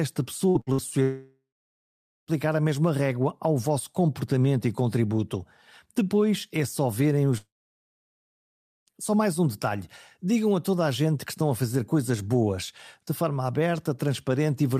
esta pessoa pela sociedade. aplicar a mesma régua ao vosso comportamento e contributo. Depois é só verem os Só mais um detalhe: digam a toda a gente que estão a fazer coisas boas, de forma aberta, transparente e